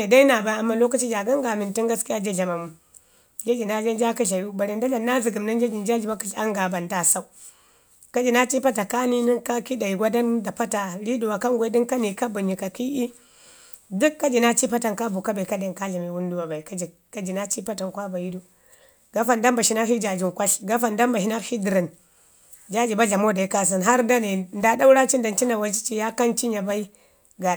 dai naa bai ammaan lakwtu ja gangamin tən gas kiya ja dlamamu. Ja ji naa jan ja hətlayu, zare nda dlamu naa zəgəm nən, ja jin ja jiba kət angaaba nda sau. Kaji naaci pata kani nən ko kiɗayi gwadamu da pata, riduwo ka ngwe du nən kani ka bənyi ka kii. ɗak kaji naa ci patan kao buuka be ka dlame wənduwa bai ka ji kaji naa ci patan ka bayi du Gafan nda mbasu nakshi jaajin kwati, gafa nda mbasu nakshi dərən, ja jiba dlamo dai kaasən hana nda ni nda ɗawa ci nda ci nda wanyi ci ya nya bai gaaɗa